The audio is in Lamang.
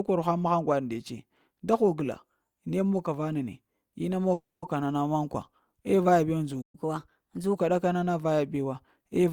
kor mahaŋ mak nde tse da hog la, ne monka vana ne ina mon ka nana mankwa, eh vaya be ndzok wa ndzuka ɗakana na vaya bewa eh